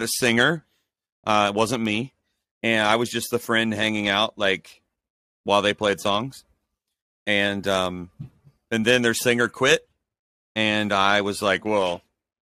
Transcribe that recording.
a singer. Uh, it wasn't me, and I was just the friend hanging out like while they played songs, and um, and then their singer quit, and I was like, well,